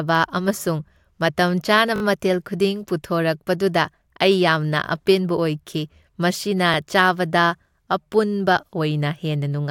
ꯑꯃꯁꯨꯡ ꯃꯇꯝꯆꯥꯅ ꯃꯊꯦꯜ ꯈꯨꯗꯤꯡ ꯄꯨꯊꯣꯛꯔꯛꯄꯗꯨꯗ ꯑꯩ ꯌꯥꯝꯅ ꯑꯄꯦꯟꯕ ꯑꯣꯏꯈꯤ, ꯃꯁꯤꯅ ꯆꯥꯕꯗ ꯑꯄꯨꯟꯕ ꯑꯣꯏꯅ ꯍꯦꯟꯅ